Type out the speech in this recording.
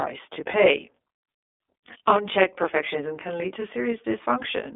price to pay. Unchecked perfectionism can lead to serious dysfunction,